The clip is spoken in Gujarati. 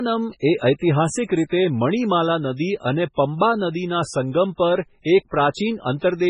એ ઐતિહાસિક રીતે મણિમાલા નદી અને પમ્બા નદીના સંગમ પર એક પ્રાચીન અંતર્દેશીય